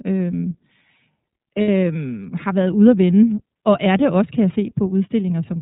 øh, øh, har været ude at vende, og er det også, kan jeg se, på udstillinger, som